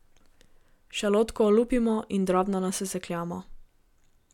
Šalotko olupimo in drobno nasekljamo.